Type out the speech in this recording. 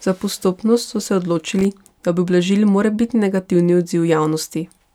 Za postopnost so se odločili, da bi ublažili morebitni negativni odziv javnosti.